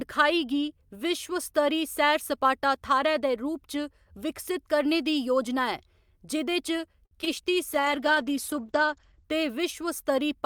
गडखाई गी विश्व स्तरी सैर सपाटा थाह्‌‌‌रै दे रूप च विकसत करने दी योजना ऐ जि'दे च किश्ती सैरगाह्‌‌ दी सुबधा ते विश्व स्तरी